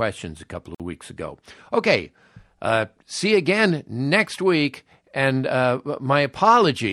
questions a couple of weeks ago. Okay, uh, see you again next week, and uh, my apologies